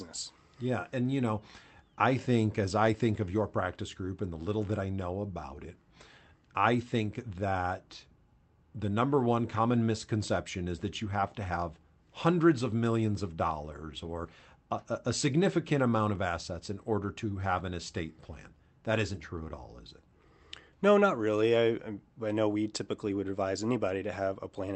business. Yeah. And, you know, I think, as I think of your practice group and the little that I know about it, I think that the number one common misconception is that you have to have hundreds of millions of dollars or a, a, significant amount of assets in order to have an estate plan. That isn't true at all, is it? No, not really. I, I know we typically would advise anybody to have a plan